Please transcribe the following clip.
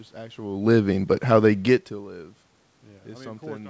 just actual living, but how they get to live. Yeah, I mean, of course. No,